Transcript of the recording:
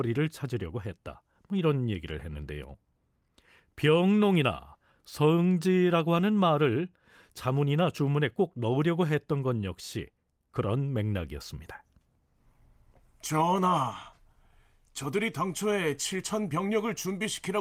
찾으려고 했다. 뭐 이런 얘기를 했는데요. 병농이나 성지라고 하는 말을 자문이나 주문에 꼭 넣으려고 했던 건 역시 그런 맥락이었습니다. 전하, 저들이 당초에 7천 병력을 준비시키라고